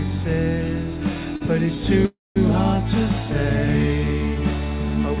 excuses but it's too hard to say. I